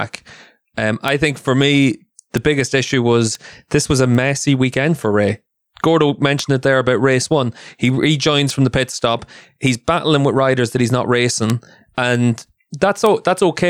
track. Um, I think for me, the biggest issue was this was a messy weekend for Rea. Gordo mentioned it there about race one. He rejoins from the pit stop. He's battling with riders that he's not racing, and that's o- that's okay